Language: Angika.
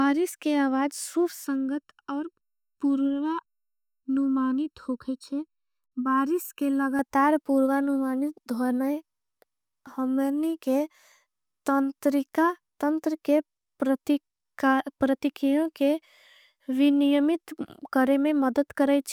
बारिस के आवाज सूर संगत और पूर्वा नुमानित होकेछे। बारिस के लगतार पूर्वा नुमानित ध्वने हमनी के तंत्रके। प्रतिकियों के वी नियमित करेमे मदद करेछे